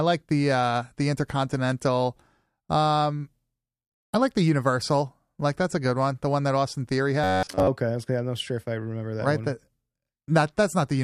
like the uh, the Intercontinental. Um, I like the Universal. Like that's a good one. The one that Austin Theory has. Oh, okay, I I'm not sure if I remember that. Right. One. That that's not the